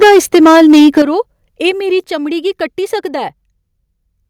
दा इस्तेमाल नेईं करो। एह् मेरी चमड़ी गी कट्टी सकदा ऐ।